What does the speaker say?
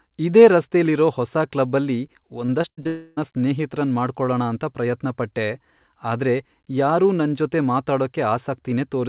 ಇದೇ ರಸ್ತೆಲಿರೋ ಹೊಸ ಕ್ಲಬ್ಬಲ್ಲಿ ಒಂದಷ್ಟ್ ಸ್ನೇಹಿತ್ರನ್ ಮಾಡ್ಕೊಳಣ ಅಂತ ಪ್ರಯತ್ನ ಪಟ್ಟೆ, ಆದ್ರೆ ಯಾರೂ ನನ್ಜೊತೆ ಮಾತಾಡೋಕೆ ಆಸಕ್ತಿನೇ